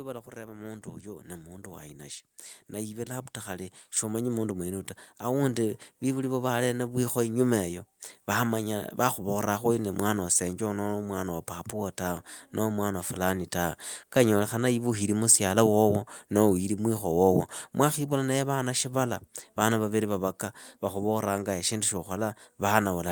vo valakhureva munduuyu ni mundu wa aina shi, na iwe lapta khali shuumanyi mundu mwenuyu ta, awundi vivuli vo vali na vwikho inyumeeyo, vakhuvolakhu uyu ni mwana wa senje wo noo mwana wa papa wo tawe, noo mwana fukani tawe, a kanyolekhana iwe uhili musiala wowo, noho uhili mwikho wowo. Mwakhivula naye vana shivala vana vavili vavaka vakhuvolanga shindu shiukhola vana